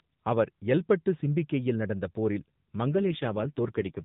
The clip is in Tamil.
அவர் எல்பட்டு சிம்பிகேயில் நடந்த போரில் மங்களேஷாவால் தோற்கடிக்கப்பட்டார்.